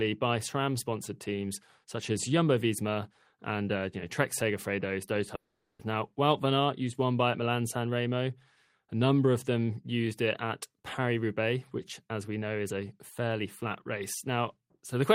by SRAM sponsored teams such as Jumbo Visma and uh, you know, Trek Segafredos, those types Now, Wout van Aert used one by at Milan San Remo. A number of them used it at Paris Roubaix, which, as we know, is a fairly flat race. Now, so the